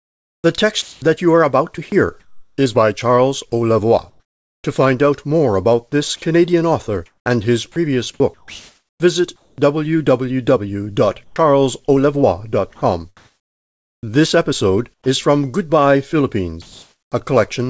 The text that you are about to hear is by Charles O. Lavoie. To find out more about this Canadian author and his previous books, visit www.charlesolavoie.com. This episode is from Goodbye Philippines, a collection